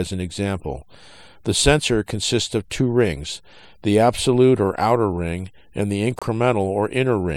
as an example. The sensor consists of two rings, the absolute or outer ring and the incremental or inner ring.